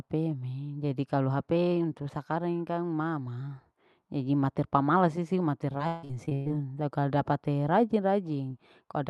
me jadi klau hp untuk sakarang ni kang mama jadi mater pamalas sisiu mater rajin siu la kalu dapate rajin-rajin kalu